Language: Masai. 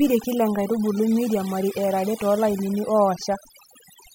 Kila enkaitubului meiriamari era are toolainini oooaasha.